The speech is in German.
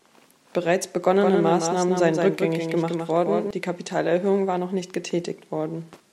Bereits begonnene Maßnahmen seien rückgängig gemacht worden, die Kapitalerhöhung war noch nicht getätigt worden.